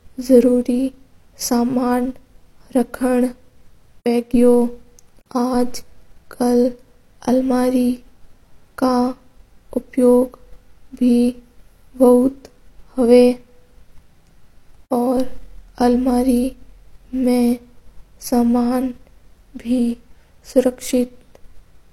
जरूरी सामान हेगो आज कल तो अलमारी रो उपयोग बौत ज्यादा